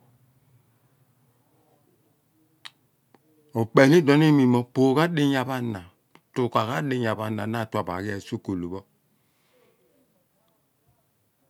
ubeeni dio pho imi moo poogham tougha dii yaah pho ana diyaa anah bin aghi asukul pho